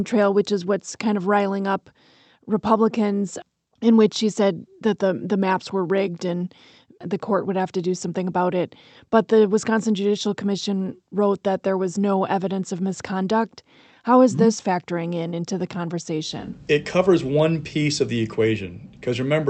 trail, which is what's kind of riling up Republicans, in which she said that the, the maps were rigged and the court would have to do something about it. But the Wisconsin Judicial Commission wrote that there was no evidence of misconduct. How is mm-hmm. this factoring in into the conversation? It covers one piece of the equation because remember